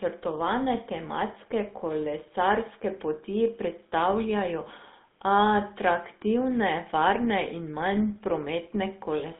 načrtovane tematske kolesarske poti predstavljajo atraktivne, varne in manj prometne